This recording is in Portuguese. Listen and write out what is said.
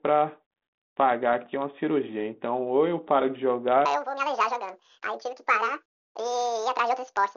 para pagar aqui uma cirurgia. Então, ou eu paro de jogar, ou eu vou me aleijar jogando. Aí eu tive que parar e ir atrás de outros esportes,